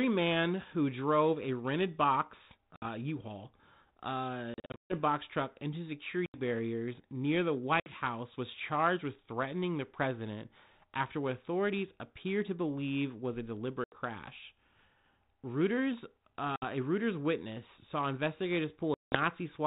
man who drove a rented box, uh, U-Haul, uh, a rented box truck into security barriers near the White House was charged with threatening the president after what authorities appear to believe was a deliberate crash. Reuters, uh, a Reuters witness saw investigators pull Nazi